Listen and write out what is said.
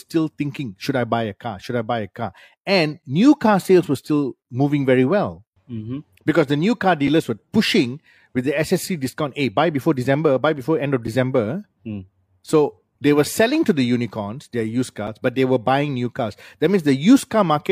still thinking, should I buy a car? Should I buy a car? And new car sales were still moving very well mm-hmm. because the new car dealers were pushing with the SST discount, hey, buy before December, buy before end of December. Mm. So they were selling to the unicorns their used cars, but they were buying new cars. That means the used car market